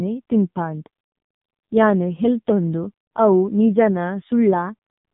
ഥിന്പ അന്തു। യാനു ഹേഅല്ഥോന്ദു, അവു നിജന സുല്ല